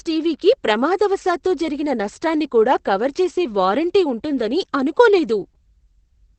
టీవీకి ప్రమాదవశాత్తు జరిగిన నష్టాన్ని కూడా కవర్ చేసే వారంటీ ఉంటుందని అనుకోలేదు.